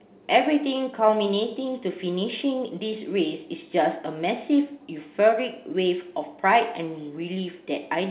everything culminating to finishing this race is just a massive euphoric wave of pride and relief that I